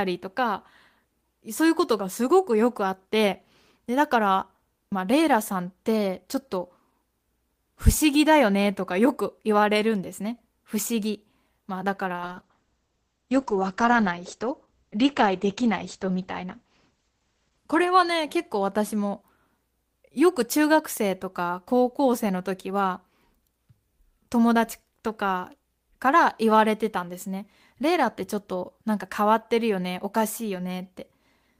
りとかそういうことがすごくよくあってでだから、まあ、レイラさんってちょっと不思議だよねとかよく言われるんですね不思議。まあだからよくわからない人理解できない人みたいなこれはね結構私もよく中学生とか高校生の時は友達とかから言われてたんですね。レイラってちょっとなんか変わってるよねおかしいよねって。